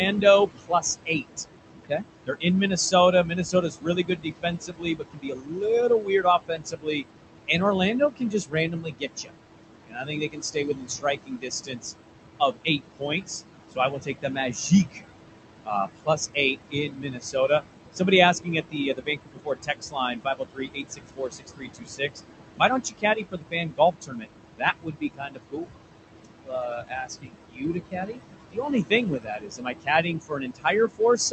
Orlando plus eight. Okay. They're in Minnesota. Minnesota's really good defensively, but can be a little weird offensively. And Orlando can just randomly get you. And I think they can stay within striking distance of eight points. So I will take the Magic uh, plus eight in Minnesota. Somebody asking at the uh, the Vancouver Ford text line 503-864-6326. Why don't you caddy for the fan golf tournament? That would be kind of cool. Uh, asking you to caddy? The only thing with that is, am I caddying for an entire foursome? Am